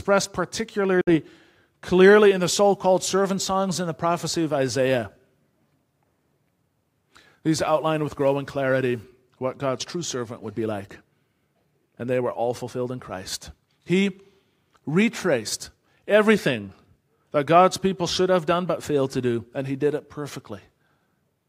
expressed particularly clearly in the so called servant songs in the prophecy of Isaiah. These outline with growing clarity what God's true servant would be like. And they were all fulfilled in Christ. He retraced everything that God's people should have done but failed to do, and he did it perfectly.